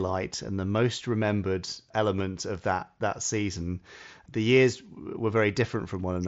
highlight and the most remembered element of that that season. The years were very different from one